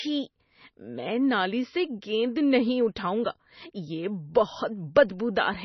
چھی، میں نالی سے گیند نہیں اٹھاؤں گا۔ یہ بہت بدبودار ہے۔